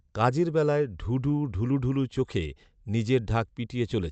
কাজের বেলায় ঢুঢু ঢুলুঢুলু চোখে নিজের ঢাক পিটিয়ে চলেছে